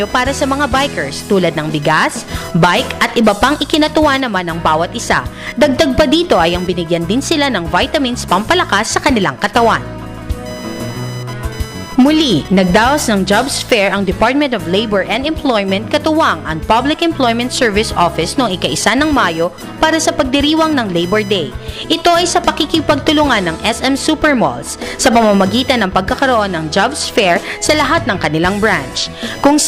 para sa mga bikers tulad ng bigas, bike at iba pang ikinatuwa naman ng bawat isa. Dagdag pa dito ay ang binigyan din sila ng vitamins pampalakas sa kanilang katawan. Muli, nagdaos ng jobs fair ang Department of Labor and Employment katuwang ang Public Employment Service Office noong ika-1 ng Mayo para sa pagdiriwang ng Labor Day. Ito ay sa pakikipagtulungan ng SM Supermalls sa pamamagitan ng pagkakaroon ng jobs fair sa lahat ng kanilang branch, kung